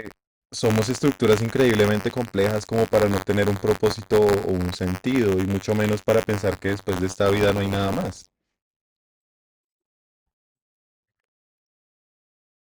somos estructuras increíblemente complejas como para no tener un propósito o un sentido, y mucho menos para pensar que después de esta vida no hay nada más.